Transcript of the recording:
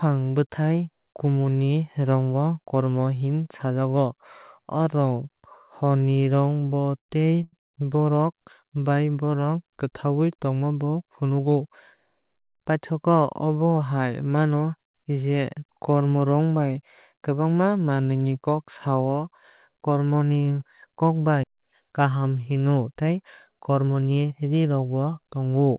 bwthai kumun ni rong bo korma hinwui sajakgo. O rong hor ni rong bo tei borok bai borok kwthaiui tongma bo funogo. Paithak go obo hai mano je kormo rong bai kwbangma manwui ni kok no sa o. Kormo ni kok bai kaham hino tei kormo ni ree rok bo tongo.